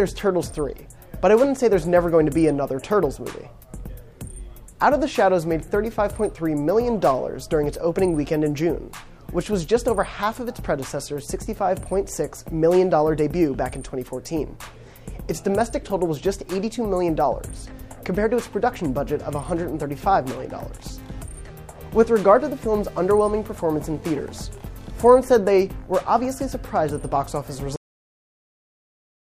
there's Turtles 3, but I wouldn't say there's never going to be another Turtles movie. Out of the Shadows made $35.3 million during its opening weekend in June, which was just over half of its predecessor's $65.6 million debut back in 2014. Its domestic total was just $82 million, compared to its production budget of $135 million. With regard to the film's underwhelming performance in theaters, Form said they were obviously surprised at the box office results,